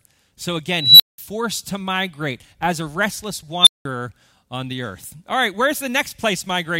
So again, forced to migrate as a restless wanderer on the earth. All right, where's the next place migration